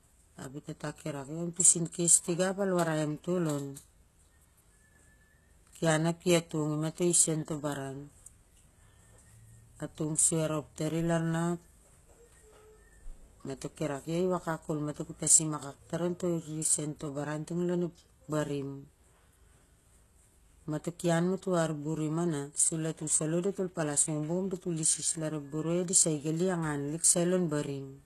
Ap i e tata ki rak io amto sin kes tigan ap al warai am tol, ian ap ki atong i ma to isen to nbaran atong soi a rop tar i lar na ap io i akak kol mato ki tasim akak tar on to isen to naran ting lon ep barim, matoh ki ah ma mato arburima na latu salo datol palas bongbong ap datol isis lar ep boroi a disai gali i ngan li ai lon barim